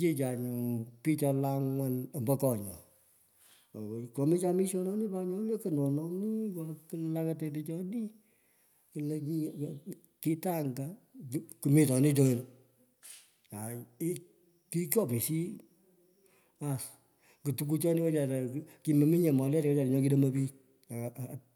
cha nyo pich cho le angwan ombo konyo owoi koomecha pat mishononi pat nyoni le kolo kito anga, komitoni tyonyine. aai. Kikyomishiyi, aas, kutokochoni wechara, kiumominye moleria wechara nyo kinomoi pich, ata,